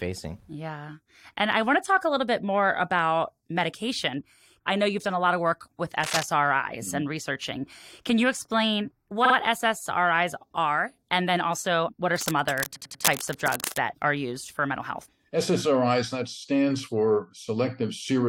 facing. Yeah. And I want to talk a little bit more about medication. I know you've done a lot of work with SSRIs mm-hmm. and researching. Can you explain what SSRIs are and then also what are some other types of drugs that are used for mental health? SSRIs, that stands for selective